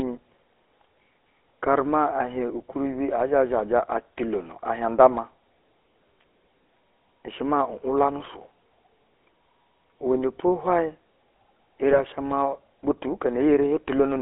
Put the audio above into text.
timi, karɛ maa ɛ hieƞ ukwuribi aa zha zhajɛ otulono ɛ hieƞ nda ma, i shɛ maa i n’wulwanu su. Iwɛnɛ po hwayɛ eri ya sha maa butu bu ko nae hi eri hio tulonono